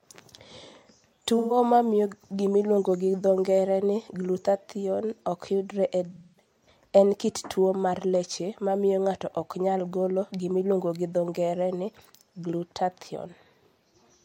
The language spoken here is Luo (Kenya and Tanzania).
Tuwo mamio gimiluongo gi dho ng'ere ni glutathione ok yudre e en kit tuo mar leche mamiyo ng'ato ok nyal golo gimiluongo gi dho ng'ere ni glutathione.